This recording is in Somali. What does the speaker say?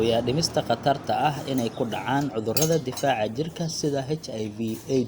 caawiyaa dhimista khatarta ah inay ku dhacaan cudurrada difaaca jirka sida HIV/AIDS.